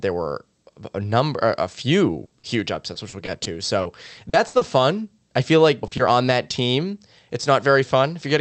there were a number, a few huge upsets, which we'll get to. So that's the fun. I feel like if you're on that team, it's not very fun if you're getting